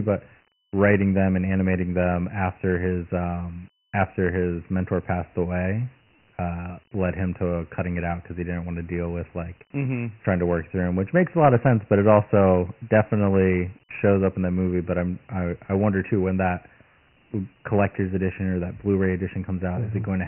but writing them and animating them after his um, after his mentor passed away uh, led him to cutting it out because he didn't want to deal with like mm-hmm. trying to work through him, which makes a lot of sense. But it also definitely shows up in the movie. But I'm I, I wonder too when that collector's edition or that Blu-ray edition comes out, mm-hmm. is it mm-hmm. going to